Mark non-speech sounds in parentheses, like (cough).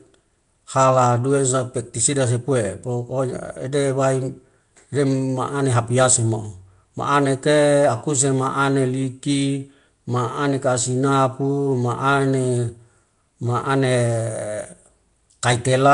hala duwese pitasida sepue pokonya edewai yam ma'ane hapiase mo'o, ma'ane ke akuse mane liki ma ane kasinapu ma'ane manae (hesitation) kaitela,